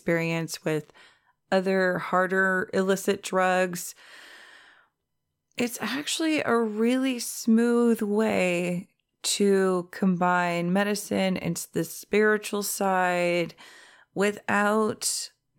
experience with other harder illicit drugs, it's actually a really smooth way to combine medicine and the spiritual side without